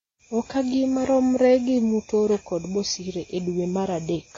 okagi maromre gi Mutoro kod Bosire e dwe mar adek